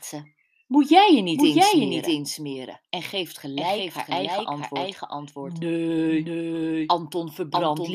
ze: Moet jij je niet insmeren? En geeft gelijk haar eigen antwoord: Nee, Anton